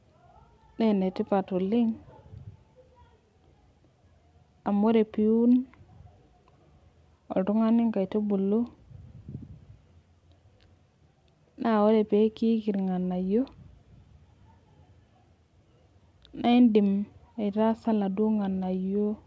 naa ene tipat oleng amu ore peun oltungani nkaitubulu, naa ore pee kiliku ilnganayio, naa idim ataasa iladuok nganayio